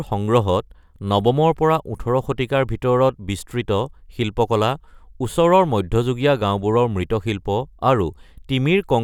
সংগ্ৰহত ৯ম-ৰ পৰা ১৮ শতিকাৰ ভিতৰত বিস্তৃত শিল্পকলা, ওচৰৰ মধ্যযুগীয় গাওঁবোৰৰ মৃৎশিল্প আৰু তিমিৰ